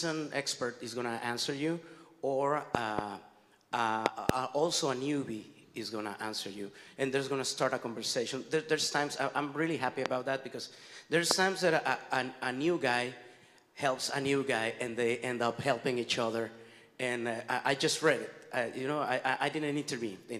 expert is gonna answer you, or uh, uh, uh, also a newbie is gonna answer you, and there's gonna start a conversation. There, there's times, I, am really happy about that, because there's times that a, a, a new guy helps a new guy, and they end up helping each other and uh, I, I, just read it. you know, I, I didn't intervene